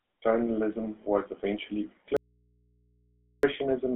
Tonalism was eventually eclipsed Impressionism